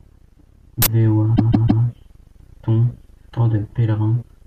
veoit-on tant de pèlerins